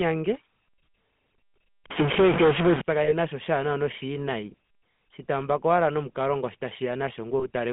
nyange. ihe kehe shimwe to tsakanene nasho oshaanawa noshiwinayi shi taambako ashike nomukalo ngo tashiya nasho ngweye tale